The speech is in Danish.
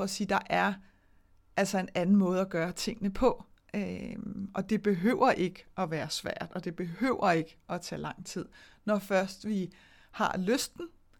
at sige, at der er altså en anden måde at gøre tingene på. Øh, og det behøver ikke at være svært, og det behøver ikke at tage lang tid, når først vi har lysten